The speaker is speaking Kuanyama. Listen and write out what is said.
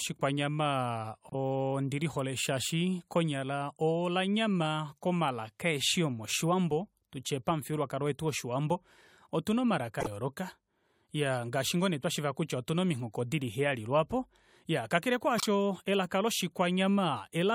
loshikwanyamaa oo ondilihole shaashi konyala olanyama komalaka aeshe oshiwambo tutye pamufyuululwakalo wetu woshiwambo. Otuna omalaka ayooloka, iyaa ngaashi ngoo nee twashiiva kutya otuna omihoko dili heyali lwaapo iyaa kakele kaasho elaka loshikwanyama elaka